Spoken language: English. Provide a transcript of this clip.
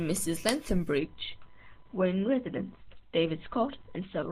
Mrs. Lethbridge were in residence, David Scott and several